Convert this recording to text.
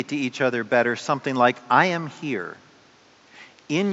to each other better something like, I am here in